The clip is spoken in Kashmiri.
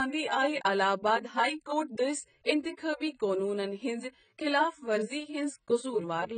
گاندھی آیہ الٰہ آباد ہایی کورٹ دٔسۍ انتِخٲبی قونوٗنن ہٕنٛزِ خٕلاف ورزی ہنٛز قصور وار